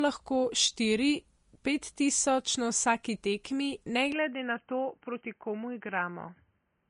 lahko štiri, pet tisoč na vsaki tekmi, ne glede na to, proti komu igramo.